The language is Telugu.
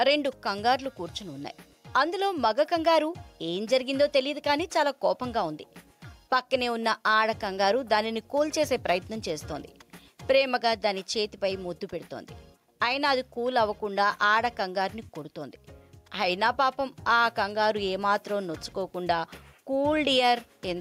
రెండు కంగారులు కూర్చుని ఉన్నాయి అందులో మగ కంగారు ఏం జరిగిందో తెలియదు కానీ చాలా కోపంగా ఉంది పక్కనే ఉన్న ఆడ కంగారు దానిని కూల్చేసే ప్రయత్నం చేస్తోంది ప్రేమగా దాని చేతిపై ముద్దు పెడుతోంది అయినా అది కూల్ అవ్వకుండా ఆడ కంగారుని కొడుతోంది అయినా పాపం ఆ కంగారు ఏమాత్రం నొచ్చుకోకుండా కూల్ డియర్